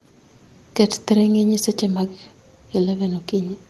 Ket thiring'inyi seche mag 11 okinyi.